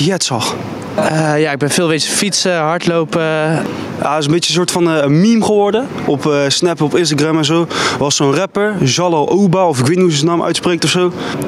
Jetzog. ja, ik ben veel bezig fietsen, hardlopen. Hij is een beetje een soort van eh, een meme geworden. Op eh, Snap, op Instagram en zo. Was zo'n rapper, Jalo Oba, of ik weet niet hoe zijn naam uitspreekt of zo.